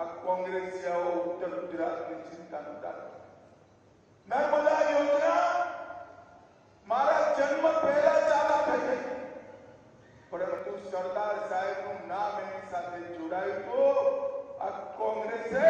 કોંગ્રેસ કોંગ્રેસિયાઓ ઉત્તર ગુજરાતની ચિંતાનું કારણ નર્મદા યોજના મારા જન્મ પહેલા ચાલુ થઈ પરંતુ સરદાર સાહેબનું નામ એની સાથે જોડાયું તો આ કોંગ્રેસે